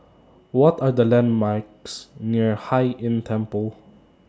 What Are The landmarks near Hai Inn Temple